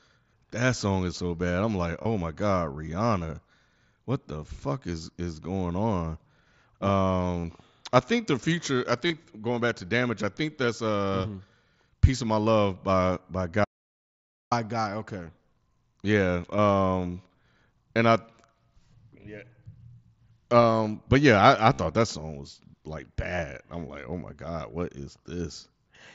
That song is so bad. I'm like, oh my god, Rihanna, what the fuck is is going on? Um, I think the future. I think going back to damage. I think that's a uh, mm-hmm. piece of my love by by guy. By guy, okay. Yeah. Um, and I. Yeah. Um, but yeah, I, I thought that song was like bad. I'm like, oh my god, what is this?